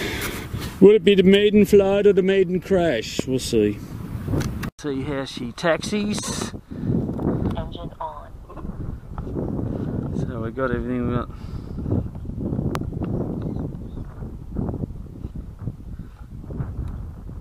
would it be the maiden flight or the maiden crash we'll see see how she taxis we got everything we got.